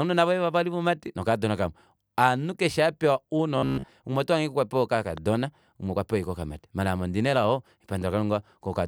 ounona voye veli vavali voumati nokakadona kamwe hamunhu keshe apewa ounona umwe oto hange apewa ashike okakadona umwe okwapewa ashike okamati maala ame ondina elao ohaipandula kalunga komukadona